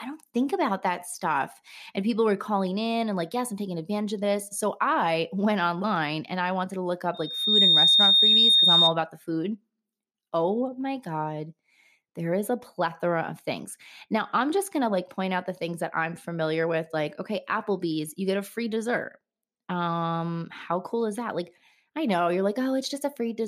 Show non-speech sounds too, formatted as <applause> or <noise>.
I don't think about that stuff. And people were calling in and like, yes, I'm taking advantage of this. So I <laughs> went online and I wanted to look up like food and restaurant freebies because I'm all about the food. Oh my God there is a plethora of things. Now, I'm just going to like point out the things that I'm familiar with like okay, Applebee's, you get a free dessert. Um how cool is that? Like I know you're like, "Oh, it's just a free